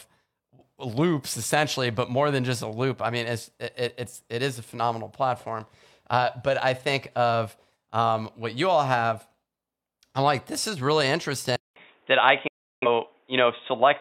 loops essentially, but more than just a loop. I mean, it's it, it's it is a phenomenal platform. Uh, but I think of um, what you all have. I'm like, this is really interesting that I can go, you know, select